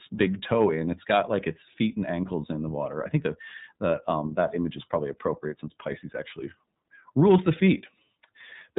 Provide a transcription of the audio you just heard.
big toe in. It's got like its feet and ankles in the water. I think that the um, that image is probably appropriate since Pisces actually rules the feet. But